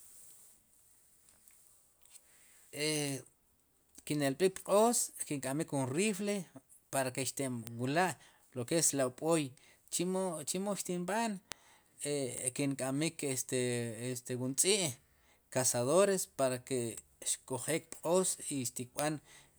E kinelb'ik pq'oos kin k'amb'ik wun rifle para ke xtinwla' lo ke es la ub'oy chemo xtib'an kink'amb'ik este wun tz'i' kazadores para ke uxkuj eek pq'oos xtikb'an